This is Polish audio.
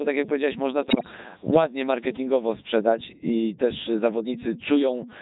bo tak jak powiedziałeś, można to ładnie marketingowo sprzedać i też zawodnicy czują